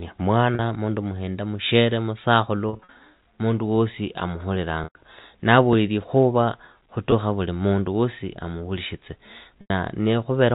mwana mundu muhinda mushere musakhulu, mundu wosi amuhulilanga. Navoli likhuva khutukha vuli mundu wosi amuhulikhitse, na ni khuvele